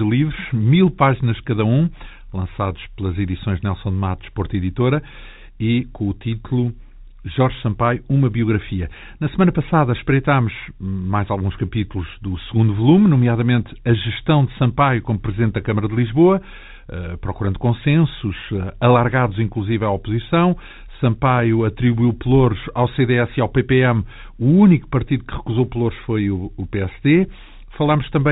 livros, mil páginas cada um, lançados pelas edições Nelson de Matos, Porta Editora, e com o título Jorge Sampaio, uma biografia. Na semana passada espreitámos mais alguns capítulos do segundo volume, nomeadamente a gestão de Sampaio como Presidente da Câmara de Lisboa, eh, procurando consensos, eh, alargados inclusive à oposição. Sampaio atribuiu pelouros ao CDS e ao PPM. O único partido que recusou pelouros foi o PSD. Falámos também